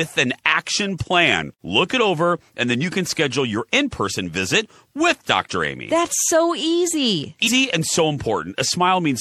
an action plan. Look it over, and then you can schedule your in person visit with Dr. Amy. That's so easy. Easy and so important. A smile means